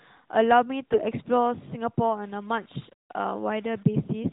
allow me to explore Singapore in a much a wider basis